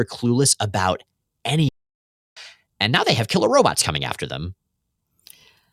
clueless about any And now they have killer robots coming after them